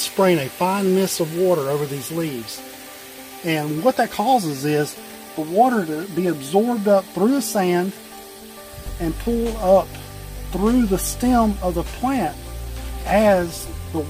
spraying a fine mist of water over these leaves. And what that causes is the water to be absorbed up through the sand and pull up through the stem of the plant as the